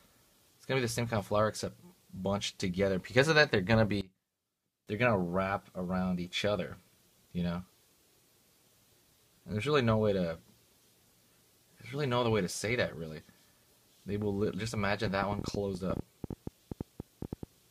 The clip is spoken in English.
it's going to be the same kind of flower except bunched together. Because of that, they're going to be, they're going to wrap around each other, you know? And there's really no way to, there's really no other way to say that, really. They will li- just imagine that one closed up.